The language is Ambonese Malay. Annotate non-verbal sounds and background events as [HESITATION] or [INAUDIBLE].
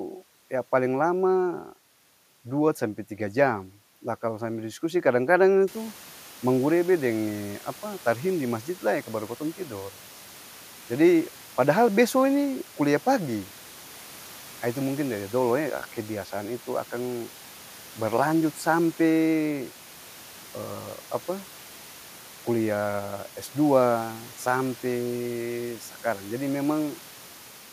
yaa paleng lama dua sampe tiga jam la kalo sampe diskusi kadang-kadang itu, manggurebe deng [HESITATION] apa? Tarhim di masjit lae baru katong tidor, jadi padahal beso ini kuliah pagi, aa itu mungkin dari dolo'e kebiasaan itu akang, berlanjut sampeeee [HESITATION] apa? Kuliaaa es dua sampeee sakarang jadi memang.